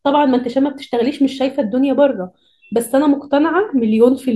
طبعا ما انت عشان ما بتشتغليش مش شايفه الدنيا بره بس انا مقتنعه مليون في